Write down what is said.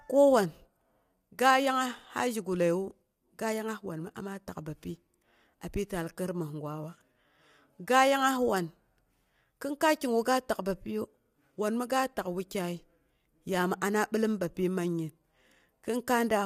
ko wan ga yangngas ha zhi gullewu ga yangngas mi ama tak bapyi, apyi taal krimus gwawa, ga yangngas wan. Kin kai kigu ga tau bapyiyu, wan miga tak wukyai, yami anna bilom bapyi mimgin, kin kai daahu